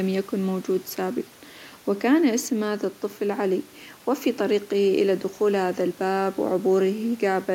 لم يكن موجود سابقًا، وكان اسم هذا الطفل علي، وفي طريقه إلى دخول هذا الباب، وعبوره قابل